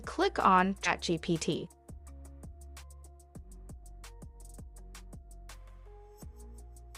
click on ChatGPT.